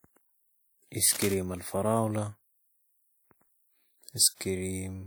،اسكريم الفراولة ، اسكريم